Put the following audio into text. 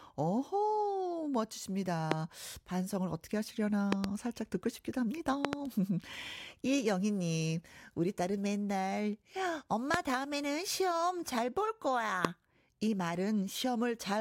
어허, 멋지십니다. 반성을 어떻게 하시려나 살짝 듣고 싶기도 합니다. 이영희님, 우리 딸은 맨날, 엄마 다음에는 시험 잘 볼 거야. 이 말은 시험을 잘